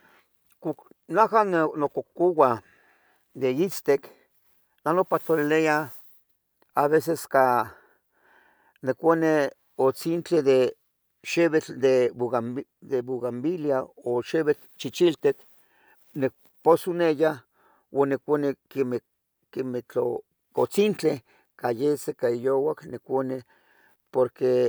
Cuc najah neu, nococoua, de itztec nah nopasolilia, aveces. ca, necone otzintle de xevitl de bugambi, bugambilia. o xevitl chichiltec, necpozuneya, uan nicune, quemeh. quemeh cohtzintle, ca yese, ca youac, nicuni, porque.